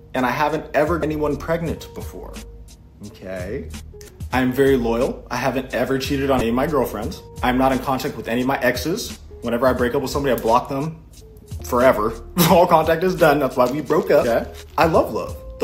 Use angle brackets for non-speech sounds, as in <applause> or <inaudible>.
and I haven't ever anyone pregnant before, okay? I'm very loyal. I haven't ever cheated on any of my girlfriends. I'm not in contact with any of my exes. Whenever I break up with somebody, I block them forever. <laughs> All contact is done. That's why we broke up. Okay. I love love. The